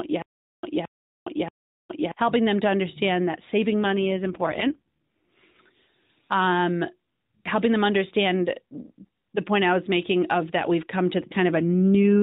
helping them to understand that saving money is important um, helping them understand the point i was making of that we've come to kind of a new